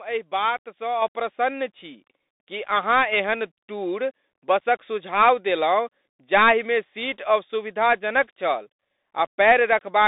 एहि बातसँ अप्रसन्न छी कि अहाँ एहन टूर बसक सुझाव देलहुँ जाहिमे सीट असुविधाजनक छल आ पैर रखबाक